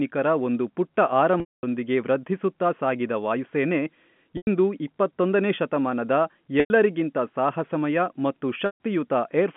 ಸೈನಿಕರ ಒಂದು ಪುಟ್ಟ ಆರಂಭದೊಂದಿಗೆ ವೃದ್ಧಿಸುತ್ತಾ ಸಾಗಿದ ವಾಯುಸೇನೆ ಇಂದು ಇಪ್ಪತ್ತ್ ಒಂದ ನೇ ಶತಮಾನದ ಎಲ್ಲರಿಗಿಂತ ಸಾಹಸಮಯ ಮತ್ತು ಶಕ್ತಿಯುತ ಏರ್